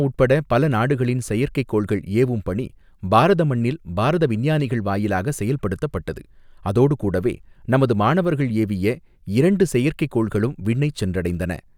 உட்பட பல நாடுகளின் செயற்கைக்கோள்கள் ஏவும் பணி பாரத மண்ணில், பாரத விஞ்ஞானிகள் வாயிலாக செயல்படுத்தப்பட்டது, அதோடு கூடவே நமது மாணவர்கள் ஏவிய இரண்டு செயற்கைக்கோள்களும் விண்ணைச் சென்றடைந்தன.